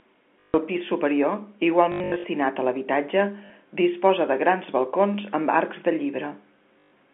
El pis superior, igualment destinat a l'habitatge, disposa de grans balcons amb arcs de llibre.